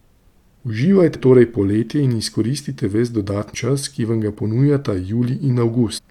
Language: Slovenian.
Uživajte torej poletje in izkoristite ves dodatni čas, ki vam ga ponujata julij in avgust!